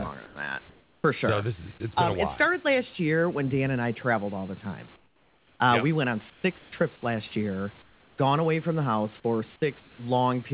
been longer than that for sure. So this it's been um, It started last year when Dan and I traveled all the time. Uh, yep. We went on six trips last year, gone away from the house for six long